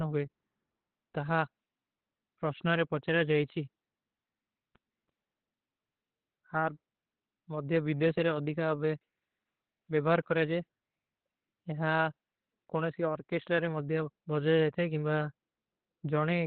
ହୁଏ। ତହାଂ ପ୍ରଶ୍ନାରେ ପଚ୍ଚାରଚୀ। ହାର୍ଵ ମଦ୍ଯା ବିଦେଶରେ ଅଧିକା ଆବେ ବେଵାର କରେଜେ। ଯହାଁ କୋନେ ସୀ ଓର୍କେଶ୍ଟ ଲେରେ ମଦ୍ଯା ବଜଜେ ଜାଏ ଥେ। ଗିମ୍ବ ଜୌନେ କେ